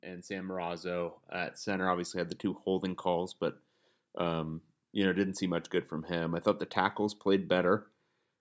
and Sam Marrazzo at center. Obviously had the two holding calls, but um, you know didn't see much good from him. I thought the tackles played better,